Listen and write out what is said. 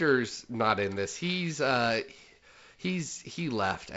Richter's not in this. He's uh he's he left at